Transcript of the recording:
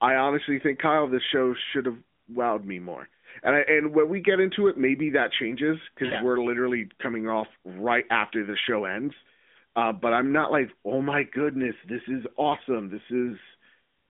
I honestly think, Kyle, this show should have wowed me more. And I, and when we get into it, maybe that changes because yeah. we're literally coming off right after the show ends. Uh, but I'm not like, oh my goodness, this is awesome. This is,